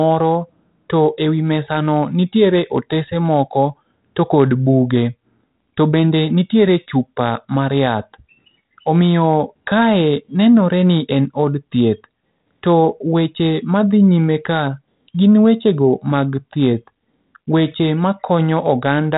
moro, to e wi mesano nitiere otese moko, to kod buge. To bende nitiere chupa mar nyath. Omiyo kae nenoreni en od thieth. To weche madhi nyime ka gin wechego mag thieth. Weche makonyo oganda,